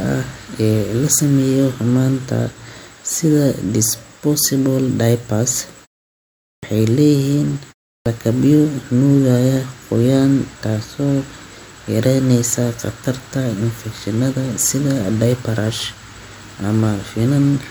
ah ee la sameeyo xumaanta sida disposable diapers waxay leeyihiin la kabio nuugaya qoyaan taasoo yaraaneysaa khatarta infekshinada sida diaper rash ama finan